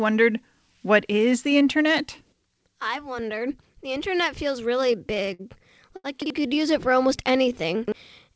wondered what is the internet? I've wondered. The internet feels really big. Like you could use it for almost anything,